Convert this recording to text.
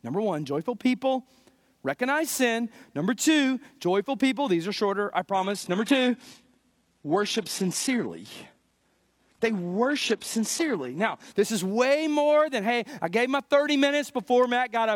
Number one, joyful people recognize sin. Number two, joyful people, these are shorter, I promise. Number two, worship sincerely. They worship sincerely. Now, this is way more than, hey, I gave my 30 minutes before Matt got